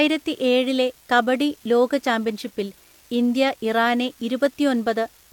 രണ്ടായിരത്തിഏഴിലെ കബഡി ലോക ചാമ്പ്യൻഷിപ്പിൽ ഇന്ത്യ ഇറാനെ ഇരുപത്തിഒന്‍പത്–പത്തൊന്‍പതിന്